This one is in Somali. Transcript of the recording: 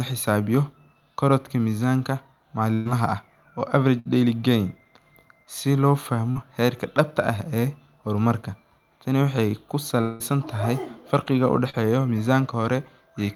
xisaabo mizaanka malin laha ah, dabta ah ee hormarka, ee